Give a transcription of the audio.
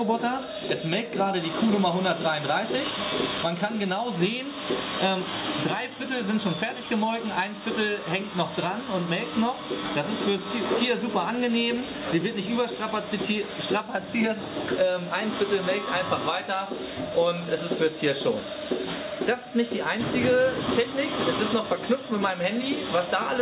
Melkroboter. Es melkt gerade die Kuh Nummer 133. Man kann genau sehen, ähm, drei Viertel sind schon fertig gemolken, ein Viertel hängt noch dran und melkt noch. Das ist für das Tier super angenehm. Sie wird nicht überstrapaziert. Ähm, ein Viertel melkt einfach weiter und es ist fürs Tier schon. Das ist nicht die einzige Technik. Es ist noch verknüpft mit meinem Handy. Was da alles